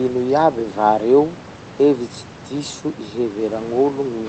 Ino iaby va reo hevitsy diso iheveragn'olo gny